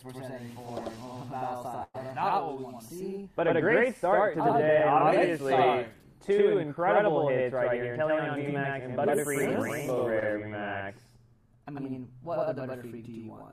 we're setting for oh, battle style. That's not what we want to see. But a great start to the a day, obviously. Start two incredible hits right here: Inteleon VMAX and Butterfree so Rainbow sick. Rare VMAX. I mean, what other Butterfree do you want?